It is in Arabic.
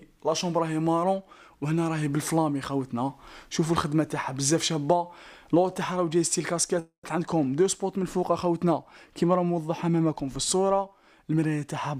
لا شومب راهي مارون وهنا راهي بالفلامي خاوتنا شوفوا الخدمه تاعها بزاف شابه لو تاعها راهو جاي ستيل كاسكات عندكم دو سبوت من فوق خاوتنا كيما راه موضح امامكم في الصوره المرايه تاعها